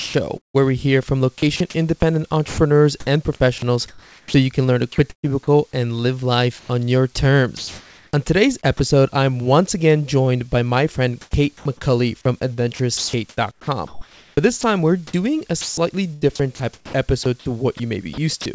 Show, where we hear from location independent entrepreneurs and professionals so you can learn to quit the cubicle and live life on your terms. On today's episode, I'm once again joined by my friend Kate McCulley from AdventurousKate.com. But this time, we're doing a slightly different type of episode to what you may be used to.